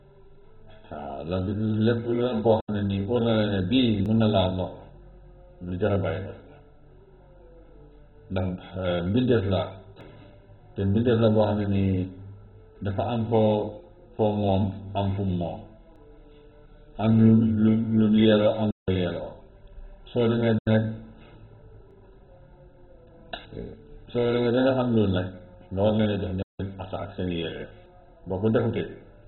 waaw rab lépp rab boo xam ne nii óor na la ne bii mun na laa lor lu jar a bàyyi xel la ndax mbindéef la te mbindéef la boo xamante nii dafa am foo, foo moom, am fu mu moom, am lu lu lu lu mu yelloo am yelloo. Soo demee ne soo demee ba nga xam loolu nag nga war leen a jox ñoom seen àq ak seen yelleef, boo ko defutee